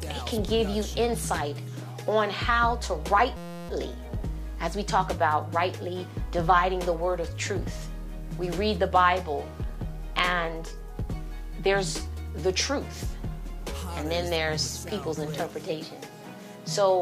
it can give you insight on how to rightly, as we talk about rightly dividing the word of truth. We read the Bible and there's the truth, and then there's people's interpretation. So